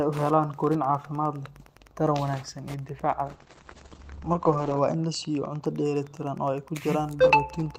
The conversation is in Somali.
ay u helaan korriin caafimaad leh, taran wanaagsan iyo difaac adag. Marka hore, waa in la siiyo cunto dheelli tiran oo ay ku jiraan borotiin